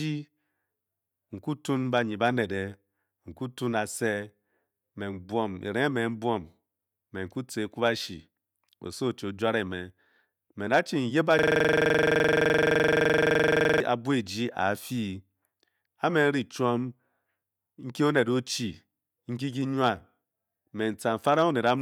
eji nfe ke banyi bannet, nda ku tun anseé mé nbuom ki-rang mbuom o kú che Ekubashi o sowo ochi ojuare me, nda chi nyip abuo eji a'fii a me ri chuop nki onnet ochi chum, Aki orê, mé tcha nkam nfrang onen amu